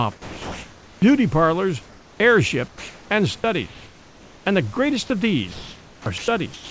offices, beauty parlors, airships, and studies. And the greatest of these are studies.